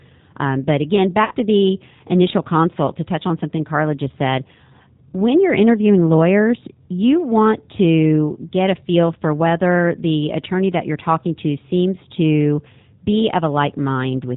Um, but again, back to the initial consult to touch on something Carla just said. When you're interviewing lawyers, you want to get a feel for whether the attorney that you're talking to seems to be of a like mind with